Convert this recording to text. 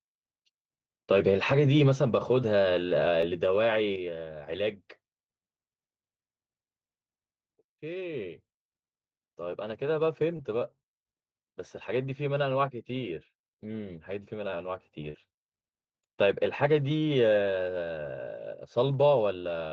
طيب هي الحاجه دي مثلا باخدها ل- لدواعي آه، علاج اوكي طيب انا كده بقى فهمت بقى بس الحاجات دي في منها انواع كتير امم الحاجات دي في منها انواع كتير طيب الحاجة دي آه، صلبة ولا